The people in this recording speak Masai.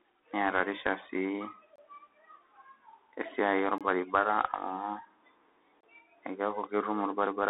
esiai orbaribara amuu keeku ketum orbaribara